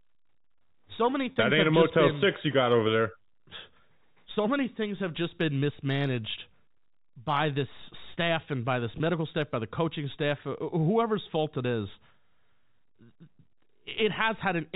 So many things. That ain't a Motel been... Six you got over there so many things have just been mismanaged by this staff and by this medical staff, by the coaching staff, uh, uh, whoever's fault it is. It has had an